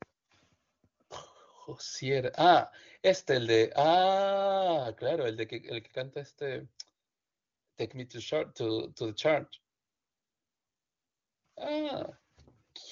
Josier. Ah, este, el de. Ah, claro, el de que el que canta este Take Me to Short to, to the Church. Ah, qué